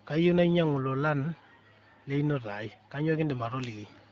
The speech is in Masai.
kayieu nainyagu lolan le einoto aai, kainyoo kidim atoliki